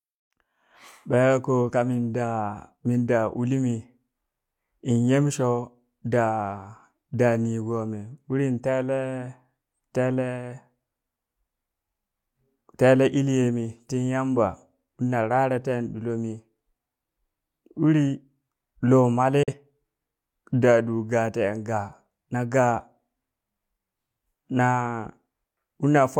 Ɓekako ka minda minda ulimi in yem sho da da nigomi urin tele tele tele ilyemi ti Yamba urna lare ten ɗulomi urin lo mali dadu gatenn ga na ga na urna